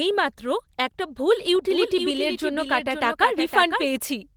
এইমাত্র একটা ভুল ইউটিলিটি বিলের জন্য কাটা টাকা রিফাণ্ড পেয়েছি।